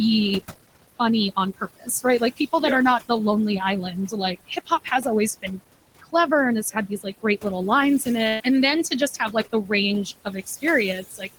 be funny on purpose, right? Like people that yeah. are not the Lonely Island, like hip hop has always been clever and has had these like great little lines in it. And then to just have like the range of experience. Like, you know,